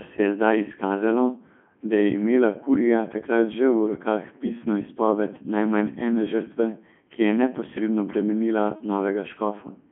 se je zdaj izkazalo, da je imela kurija takrat že v rokah pisno izpoved najmanj ene žrtve, ki je neposredno bremenila novega škofa.